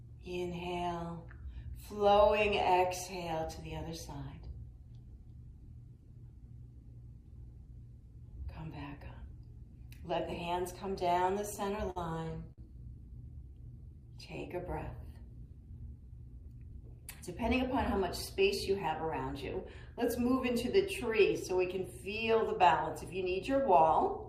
Inhale, flowing exhale to the other side. come back up. Let the hands come down the center line. Take a breath. Depending upon how much space you have around you, let's move into the tree so we can feel the balance. If you need your wall,